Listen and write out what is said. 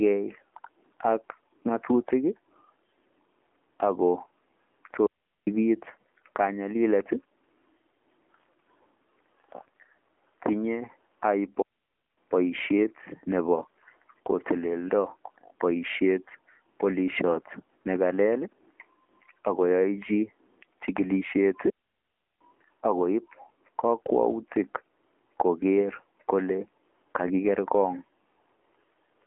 ak ngatutiik ako tos kobiit kanyalilet ii tinyei [IPOA] boisiet nebo koteleljii bosiet polisiat nekalel ii ako yae chii chikilisheet ak koib kakwautiik koger kole kakiger korong.